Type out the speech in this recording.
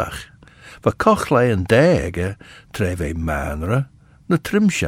Va kochlei en dege treve manre na trimschach.